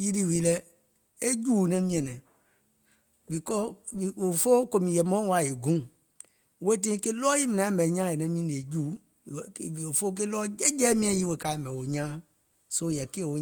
yilì wii lɛ̀, e jùù naim nyɛ̀nɛ̀ŋ because òfoo kòò mìŋ yɛ̀mɛùŋ wa è guùŋ, weètii ke ɗɔɔ yii maŋ yɛ̀mɛ̀ wo nyaaȧŋ è naim yìnìè jùù òfoo ke ɗɔɔ jiɛ̀jiɛ̀ miɛ̀ŋ yii wèè ka yɛ̀mɛ̀ wo nyaaŋ, soo yɛ̀ì kèè wo